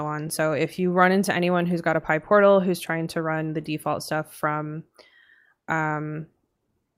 on. So if you run into anyone who's got a PyPortal who's trying to run the default stuff from um,